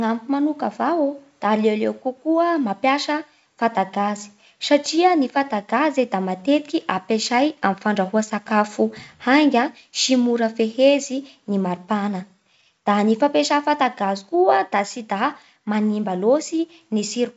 agnamiko manoka avao da aleoleo kokoa mampiasa fata gazy satria ny fata gazy da matetiky ampiasay amin'ny fandrahoan-tsakafo hainga sy mora fehezy ny mari-pana. Da ny fampiasa fata gazy koa da tsy da manimba loatsy ny